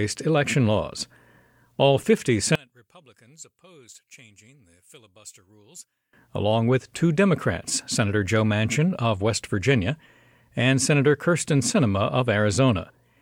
based election laws. All 50 Senate Republicans opposed changing the filibuster rules, along with two Democrats, Senator Joe Manchin of West Virginia and Senator Kyrsten Sinema of Arizona.